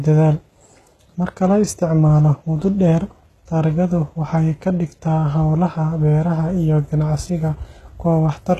dadaal. Marka la isticmaalo muddo dheer, taargadu waxay ka dhigtaa howlaha beeraha iyo ganacsiga kuwo waxtar